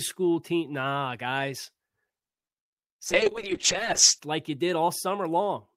school team. Nah, guys. Say it with your chest like you did all summer long.